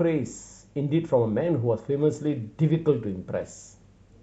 praise indeed from a man who was famously difficult to impress